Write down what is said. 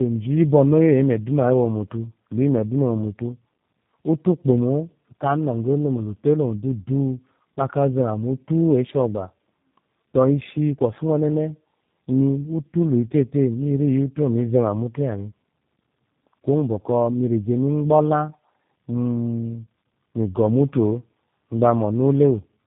ji ba ɔnɔyɔ eyi mu eduma wu lysomo mutu. luyi eduma yi womo mutu utu kpomo ekayi anɔgwɔ ewulo mo, lu to ewulomo dudu gba akeyi azema mutu eshé mogb. Tó ishí kwɔfi unene, imi utu luyi tété ni wu iyi utu wo mi zema mutu lyami, kuwo ngu bwɔkwɔ mi rige mi gboda mu igɔ mutu wo, gba mu ule wu, utu wo, gba mu ɔnu ule. wu,